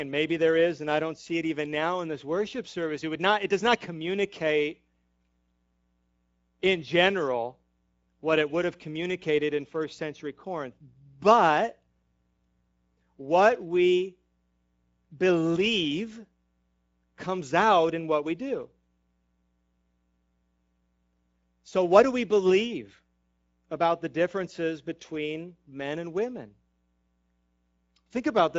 and maybe there is, and I don't see it even now in this worship service, it, would not, it does not communicate in general what it would have communicated in first century Corinth. But what we believe comes out in what we do. So, what do we believe about the differences between men and women? Think about